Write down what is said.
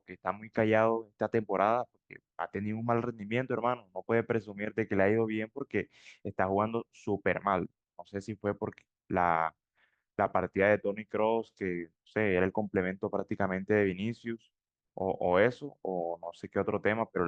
que está muy callado esta temporada, porque ha tenido un mal rendimiento, hermano. No puede presumir de que le ha ido bien porque está jugando súper mal. No sé si fue porque la la partida de Tony Cross que, no sé, era el complemento prácticamente de Vinicius, o, o eso, o no sé qué otro tema, pero